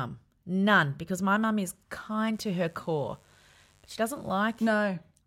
mum. None, because my mum is kind to her core. But she doesn't like No.